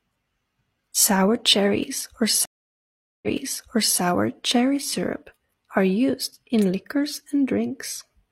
Sour cherries or sour cherry syrup are used in liqueurs and drinks.